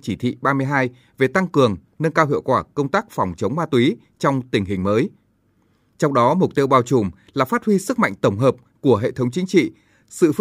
chỉ thị 32 về tăng cường, nâng cao hiệu quả công tác phòng chống ma túy trong tình hình mới. Trong đó, mục tiêu bao trùm là phát huy sức mạnh tổng hợp của hệ thống chính trị, sự phối